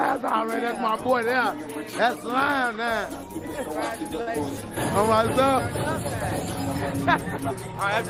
vibes already. That's my boy there. That's slime now. Oh, my soul. happy